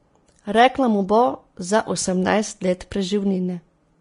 Rekla mu bo za osemnajst let preživnine.